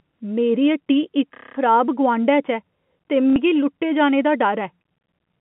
मेरी हट्टी इक खराब गोआंढै च ऐ ते मिगी लुट्टे जाने दा डर ऐ।